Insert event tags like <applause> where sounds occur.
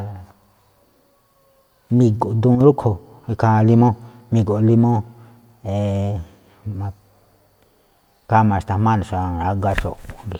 <hesitation> <noise> mi̱go̱ duun rúꞌkhue̱n ikhaa limó, mi̱go̱ꞌ limó, <hesitation> ikhaa ma̱xta̱jmááxo̱ꞌ agaxo̱ꞌ,